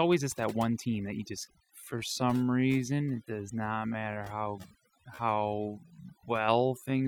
always just that one team that you just for some reason it does not matter how how well things